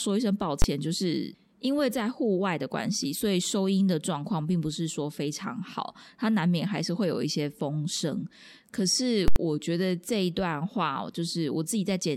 说一声抱歉，就是因为在户外的关系，所以收音的状况并不是说非常好，它难免还是会有一些风声。可是我觉得这一段话，就是我自己在剪